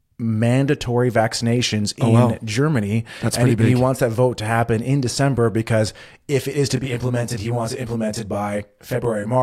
mandatory vaccinations oh, in oh, wow. Germany. That's and pretty big. He wants that vote to happen in December because if it is to be implemented, he wants it implemented by February, March.